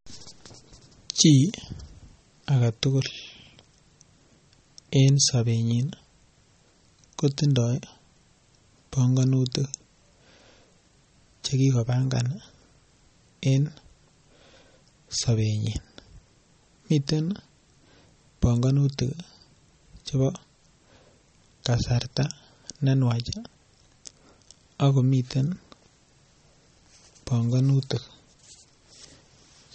Chi aketugul en sobenyin kotindo bongonutik chekikopangan en sobenyin moten bongonutik chebo kasarta nenywach ak komiten bongonutik